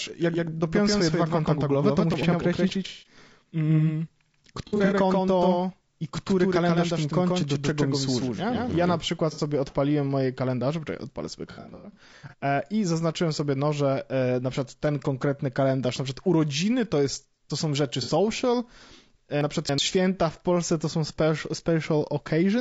jak dopiąłem swoje dwa konta google'owe, to musiałem określić, mm, które konto i który kalendarz w tym koncie do czego mi służy, nie? Mhm. Ja na przykład sobie odpaliłem moje kalendarze, poczekaj, odpalę sobie kalendarze e, i zaznaczyłem sobie, no, że e, na przykład ten konkretny kalendarz, na przykład urodziny to jest, to są rzeczy social, e, na przykład święta w Polsce to są special, special occasions,